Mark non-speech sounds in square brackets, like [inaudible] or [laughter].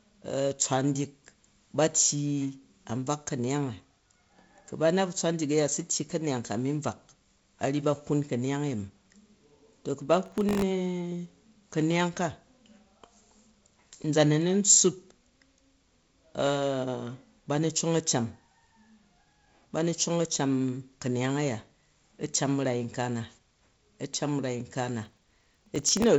tswon ndyik ba tyi an bvak ka̱nryang a ku̱ ba nat bu̱ tswa ndyik a̱ya asu tyi ka̱neyang ka nu nbvak aryi ba hwaun ka̱neyang yemi. Ku̱ ba hwuun ka̱neyang ka, a̱nzan anu n tsuup [hesitation] ba nu cong a̱ cam, banu cong a̱ cam ka̱neyang aya a̱ cam rai nka na, a̱ cam rai nka na, a̱tyyi nu a̱